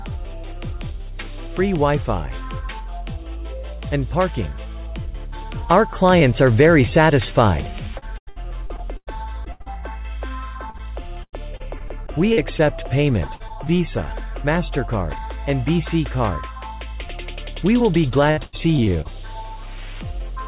free Wi-Fi, and parking. Our clients are very satisfied. We accept payment, Visa, MasterCard, and BC Card. We will be glad to see you.